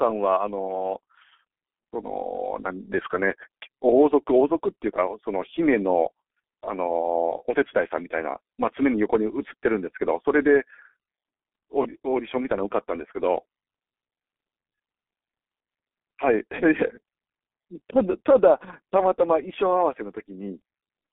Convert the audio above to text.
さんは、あの、その、なんですかね、王族、王族っていうか、その姫の、あのーお手伝いさんみたいな、まあ常に横に映ってるんですけど、それでオーディ、オーディションみたいなの受かったんですけど、はい。いやただ、ただ、たまたま衣装合わせの時に、